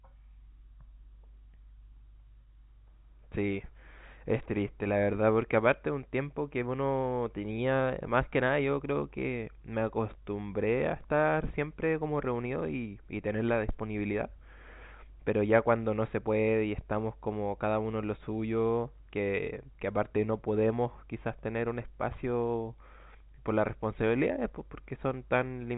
sí, Es triste, la verdad, porque aparte de un tiempo que uno tenía, más que nada yo creo que me acostumbré a estar siempre como reunido y, y tener la disponibilidad. Pero ya cuando no se puede y estamos como cada uno en lo suyo, que, que aparte no podemos quizás tener un espacio por las responsabilidades, pues, porque son tan